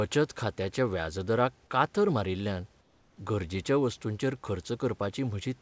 बचत खात्याच्या व्याजदराक कातर मारिल्ल्यान गरजेच्या वस्तूंचेर खर्च करपाची म्हजी